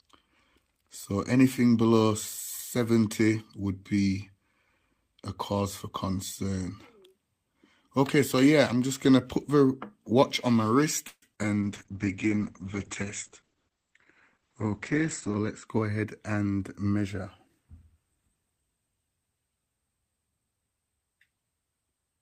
So anything below 70 would be a cause for concern. Okay, so yeah, I'm just going to put the watch on my wrist and begin the test. Okay, so let's go ahead and measure.